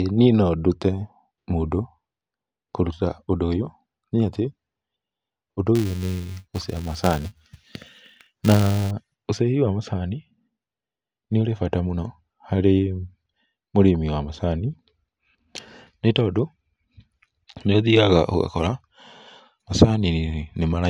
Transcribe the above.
niĩ no ndute mũndũ kũruta ũndũ ũyũ nĩatĩ, ũndũ ũyũ nĩ gũceha macani. Na ũcehi wa macani, nĩũrĩ bata mũno harĩ mũrĩmi wa macani, nĩtondũ nĩũthiaga ũgakora macani